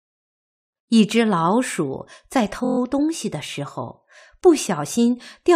一只老鼠在偷东西的时候，不小心掉